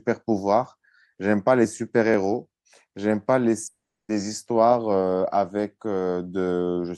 pouvoirs, j'aime pas les super héros, j'aime pas les, les histoires euh, avec euh, de, je